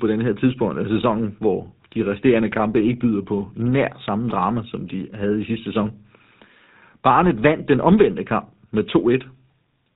på den her tidspunkt af sæsonen, hvor de resterende kampe ikke byder på nær samme drama, som de havde i sidste sæson? Barnet vandt den omvendte kamp med 2-1,